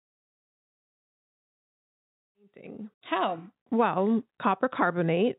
it was also used as a pigment for painting. How? Well, copper carbonate,